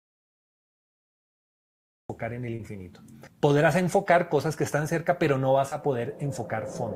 del enfocar en el infinito. Podrás enfocar cosas que están cerca, pero no vas a poder enfocar fondos.